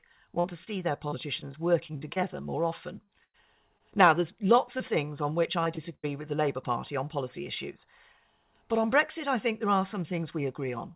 want to see their politicians working together more often. Now, there's lots of things on which I disagree with the Labour Party on policy issues. But on Brexit, I think there are some things we agree on